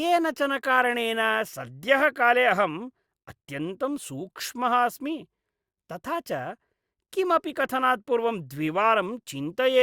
केनचन कारणेन सद्यःकाले अहम् अत्यन्तं सूक्ष्मः अस्मि, तथा च किमपि कथनात् पूर्वं द्विवारं चिन्तयेयम्।